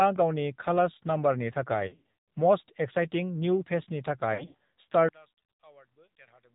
गावनि 'खलास' नाम्बारनि थाखाय मस्ट एक्साइटिं न्यू फेसनि थाखाय स्टारडस्ट अवार्डबो देरहादोंमोन।